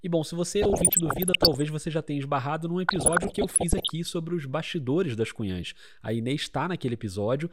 E bom, se você é ouvinte do Vida, talvez você já tenha esbarrado num episódio que eu fiz aqui sobre os bastidores das Cunhãs. A Inês está naquele episódio,